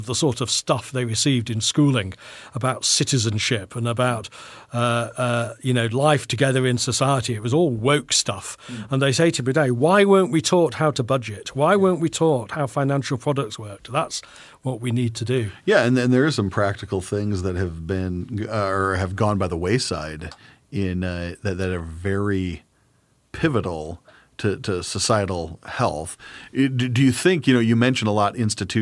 of the sort of stuff they received in schooling about citizenship and about uh, uh, you know, life together in society. It was all woke stuff. Mm. And they say to me today, why weren't we taught how to budget? Why yeah. weren't we taught how financial products worked? That's what we need to do. Yeah, and, and there are some practical things that have been uh, or have gone by the wayside in uh, that, that are very pivotal to, to societal health. Do, do you think, you know, you mentioned a lot institutions